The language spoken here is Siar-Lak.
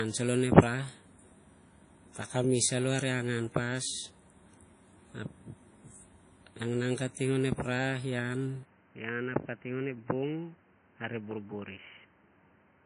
saloh onep rah, iah kamis areh angan pas, ap ah nangnang kating onep rah ap ep bong areh borbor is.